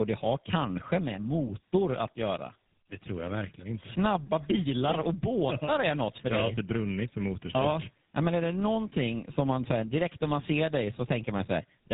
det har kanske med motor att göra. Det tror jag verkligen inte. Snabba bilar och båtar är något för dig. Jag har alltid brunnit för motorsport. Ja. ja, men är det någonting som man säger direkt när man ser dig så tänker man så här, den